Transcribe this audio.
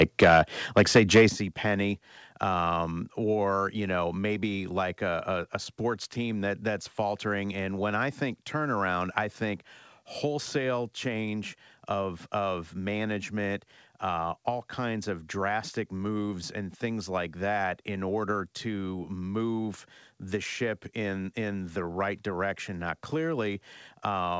like uh, like say jc penney um, or you you know, maybe like a, a, a sports team that that's faltering. And when I think turnaround, I think wholesale change of of management, uh, all kinds of drastic moves and things like that in order to move the ship in in the right direction. Now, clearly, um,